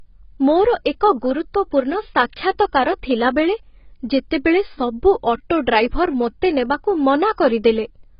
ମୋର ଏକ ଗୁରୁତ୍ୱପୂର୍ଣ୍ଣ ସାକ୍ଷାତକାର ଥିଲାବେଳେ, ଯେତେବେଳେ ସବୁ ଅଟୋ ଡ୍ରାଇଭର ମୋତେ ନେବାକୁ ମନା କରିଦେଲେ